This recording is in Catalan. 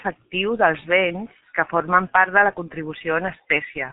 efectiu dels béns que formen part de la contribució en espècie.